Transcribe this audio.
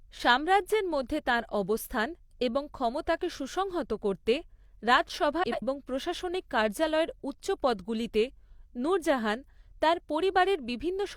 সাম্রাজ্যের মধ্যে তাঁর অবস্থান এবং ক্ষমতাকে সুসংহত করতে, রাজসভা এবং প্রশাসনিক কার্যালয়ের উচ্চ পদগুলিতে নূরজাহান তাঁর পরিবারের বিভিন্ন